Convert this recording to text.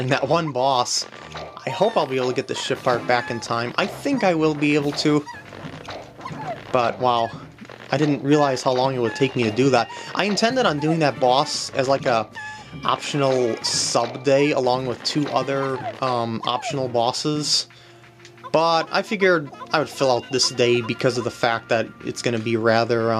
that one boss. I hope I'll be able to get the ship part back in time. I think I will be able to. But, wow. I didn't realize how long it would take me to do that. I intended on doing that boss as like a optional sub day along with two other um, optional bosses. But I figured I would fill out this day because of the fact that it's going to be rather,